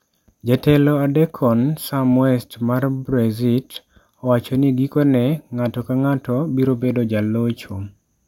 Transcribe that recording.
Jatelo adekon Sam West mar Brexit, owacho ni gikone, ng'ato ka ng'ato biro bedo jalocho.